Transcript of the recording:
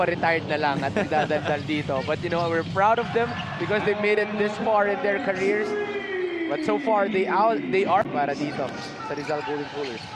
retired na lang at nagdadaldal dito. But you know, we're proud of them because they made it this far in their careers. But so far, they out, they are para dito sa Rizal Golden Coolers.